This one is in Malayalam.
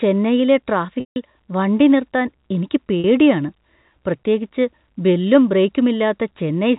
ചെന്നൈയിലെ ട്രാഫിക്കിൽ വണ്ടി നിർത്താൻ എനിക്ക് പേടിയാണ്. പ്രത്യേകിച്ച് ബെല്ലും ബ്രേക്കുമില്ലാത്ത ചെന്നൈ